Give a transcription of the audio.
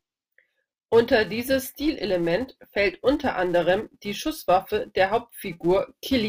Unter dieses Stilelement fällt unter anderem die Schusswaffe der Hauptfigur Killy